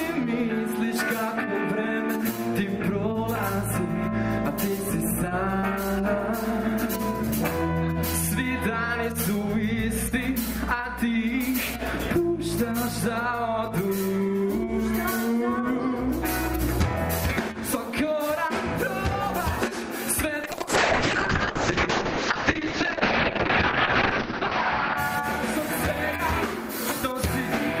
salado.